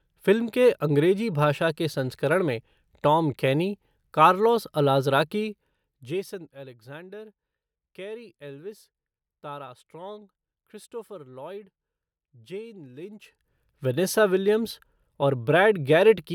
film के अंग्रेज़ी भाषा के संस्करण में Tom Kenny, Carlos Alazraki, Jason Alexander, Cary Elwes, Tara Strong, Christopher Lloyd, Jane Lynch, Vanessa Williams और ब्रैड गैरेट की